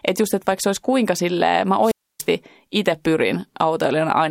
että just, että vaikka se olisi kuinka silleen, mä oikeasti itse pyrin autoilijana aina